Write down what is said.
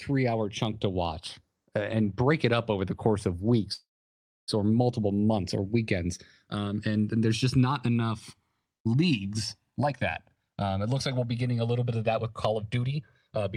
three hour chunk to watch uh, and break it up over the course of weeks or multiple months or weekends. Um, and, and, there's just not enough leagues like that. Um, it looks like we'll be getting a little bit of that with Call of Duty uh,